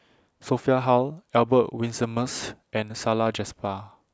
Sophia Hull Albert Winsemius and Salleh Japar